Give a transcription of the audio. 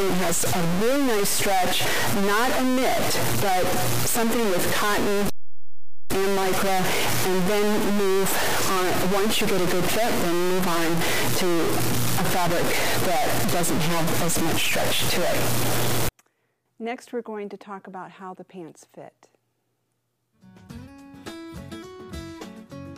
that has a really nice stretch, not a knit, but something with cotton and lycra, and then move on. Once you get a good fit, then move on to a fabric that doesn't have as much stretch to it. Next, we're going to talk about how the pants fit.